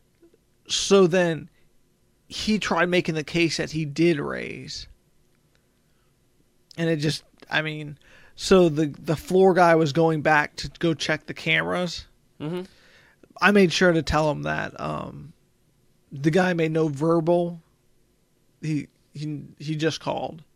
So then, he tried making the case that he did raise, and it just I mean, so the the floor guy was going back to go check the cameras. Mm-hmm. I made sure to tell him that um, the guy made no verbal. He he he just called,